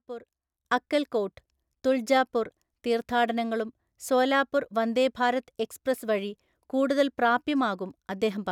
അക്കൽകോട്ട്, തുൾജാപുർ തീർഥാടനങ്ങളും സോലാപുർ വന്ദേ ഭാരത് എക്സ്പ്രസ് വഴി കൂടുതൽ പ്രാപ്യമാകും അദ്ദേഹം